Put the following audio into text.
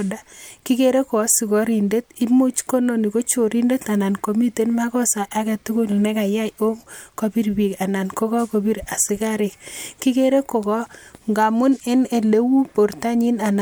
Kigere ko asikarindet imuch ko inoni ko chorindet anan kamiten makosa agetugul kayai ako kapir pik anan kakopir asikarik. Kigere koka ngamun en eleu portanyi